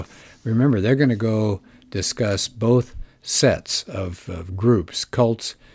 remember, they're going to go discuss both sets of, of groups, cults,